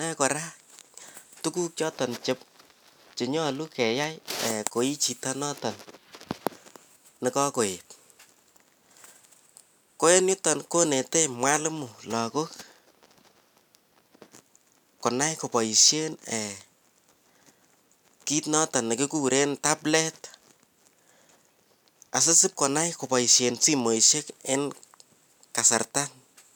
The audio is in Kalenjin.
kora tukuk chebo boisyengung nekakoet KO en yuton konete mwalimu lakok konao koboishen [tablet] asipkonai koboishen simoisyek eng kasarta